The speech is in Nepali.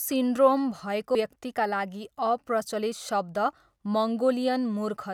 सिन्ड्रोम भएको व्यक्तिका लागि अप्रचलित शब्द मङ्गोलियन मूर्ख